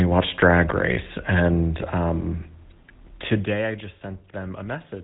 we watch Drag Race, and um, today I just sent them a message